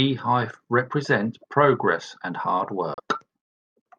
beehive represent progress and hard work.